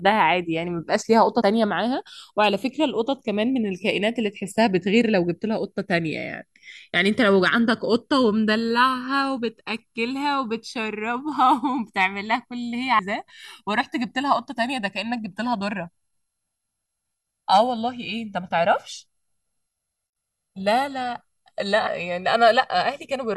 عادي يعني ما بيبقاش ليها قطط تانية معاها وعلى فكره القطط كمان من الكائنات اللي تحسها بتغير لو جبت لها قطه تانية يعني يعني انت لو عندك قطه ومدلعها وبتاكلها وبتشربها وبتعمل لها كل اللي هي عايزاه ورحت جبت لها قطه تانية ده كانك جبت لها ضره اه والله ايه انت ما تعرفش لا لا لا يعني انا لا اهلي كانوا